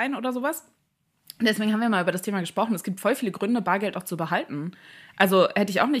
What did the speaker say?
oder sowas. Deswegen haben wir mal über das Thema gesprochen. Es gibt voll viele Gründe, Bargeld auch zu behalten. Also hätte ich auch nicht